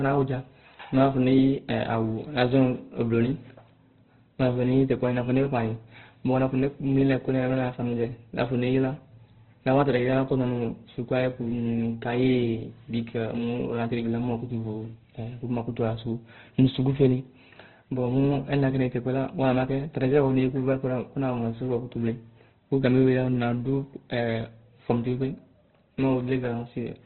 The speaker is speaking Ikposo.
naɣudza nafoneyi awu azɔ obloni. nafoneyi afukpani. Bua nafɔne mlinɛku nɛmɛ mɛ naɣafa nudzǝli. Nafoneyi la namu atatɛgɛ la konoowu suku ayɛkʋ mu kayie bikǝ mu raŋtere eyui la mueskutu vu. Kuma kutu ɣasuku du nu sukuƒe ni. Bɔ mu ɛnake neke tɛkuɛ la wala makɛ trɛdɛ ene kura kurao kuna muɛsɛ wakutu wle. Du gameyui la nadu ɛɛ fuamu diekpe nɔbligasiɛ